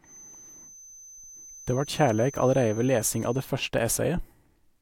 Det vart kjærleik allereie ved lesing av det første essayet.